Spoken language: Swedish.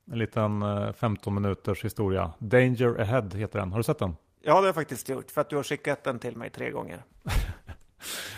En liten 15 eh, minuters historia. Danger Ahead heter den. Har du sett den? Ja, det har jag faktiskt gjort. För att du har skickat den till mig tre gånger.